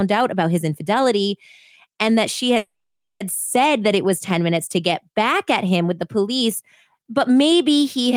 out about his infidelity and that she had said that it was 10 minutes to get back at him with the police, but maybe he